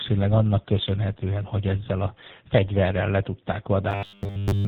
valószínűleg annak köszönhetően, hogy ezzel a fegyverrel le tudták vadászni az